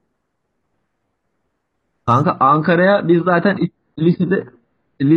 Kanka Ankara'ya biz zaten is- lisede